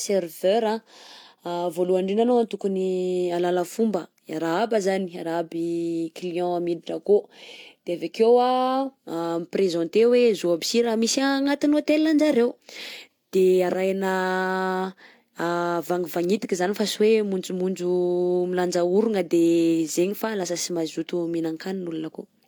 serveur anh, voalohany indrindra anao tokony hahalala fomba, hiarahaba zany, hiarahaba i client miditra akao, de avy akeo miprésenter hoe zao aby si raha misy agnatin'ny hôtelan-jareo, de arahina vagnivanitika zany fa sy hoe monjomonjo milanja orogna de zaigny fa lasa sy mazoto mihinan-kanina olo akao.